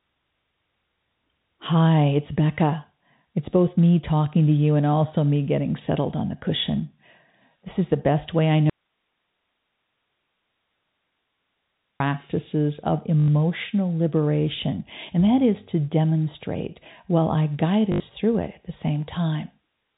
Hi, it's Becca. It's both me talking to you and also me getting settled on the cushion. This is the best way I know practices of emotional liberation, and that is to demonstrate while I guide us through it at the same time.